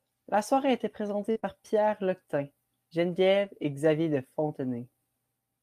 La soirée était présentée par Pierre Loctin, Geneviève et Xavier de Fontenay.